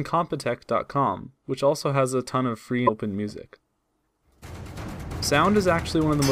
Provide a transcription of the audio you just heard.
Incompetech.com, which also has a ton of free open music. Sound is actually one of the